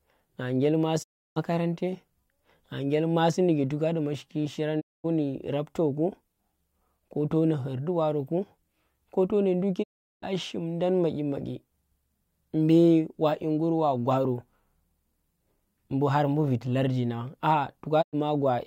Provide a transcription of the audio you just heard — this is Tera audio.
nga njel masi makarante, nga njel masi ndike to ka dumaki shirang ndi rabto ku, ko to ndi ghurti baro ku, ko to ndi nduki shim dang maghi maghi mbe wa kyi gurr ngur wa gwaro mbu har mbu viti larji nang aa to ka nduma gwa